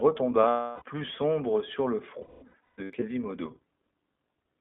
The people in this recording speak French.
retomba plus sombre sur le front de Quasimodo.